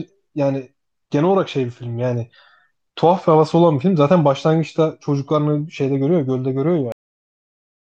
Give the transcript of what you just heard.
yani genel olarak şey bir film yani tuhaf bir havası olan bir film. Zaten başlangıçta çocuklarını şeyde görüyor, gölde görüyor